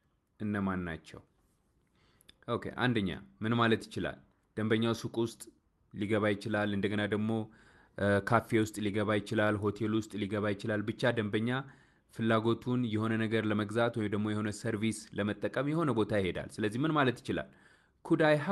እነማን ናቸው? ኦኬ አንደኛ ምን ማለት ይችላል? ደንበኛው ሱቅ ውስጥ ሊገባ ይችላል። እንደገና ደግሞ ካፌ ውስጥ ሊገባ ይችላል። ሆቴል ውስጥ ሊገባ ይችላል። ብቻ ደንበኛ ፍላጎቱን የሆነ ነገር ለመግዛት ወይ ደግሞ የሆነ ሰርቪስ ለመጠቀም የሆነ ቦታ ይሄዳል። ስለዚህ ምን ማለት ይችላል? ኩድ አይ